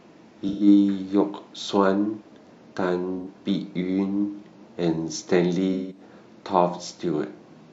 Lee Yock Suan Tan Biyun and Stanley Toft Stewart